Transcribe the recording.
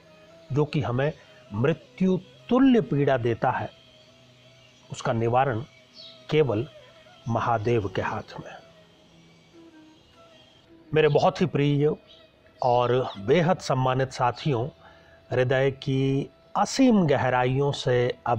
जो कि हमें मृत्यु तुल्य पीड़ा देता है उसका निवारण केवल महादेव के हाथ में मेरे बहुत ही प्रिय और बेहद सम्मानित साथियों हृदय की असीम गहराइयों से